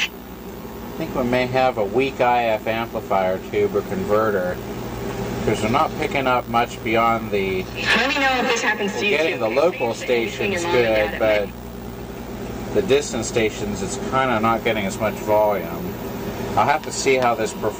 I think we may have a weak IF amplifier tube or converter because we're not picking up much beyond the. Let me know if this happens to you. Getting the local station's good, but the distant stations, it's kind of not getting as much volume. I'll have to see how this